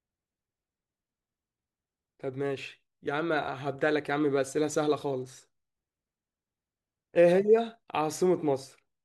طب ماشي يا عم هبدأ لك يا عم بأسئلة سهلة خالص ايه هي عاصمة مصر